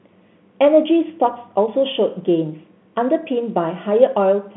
energy stocks also showed gains underpinned by higher oil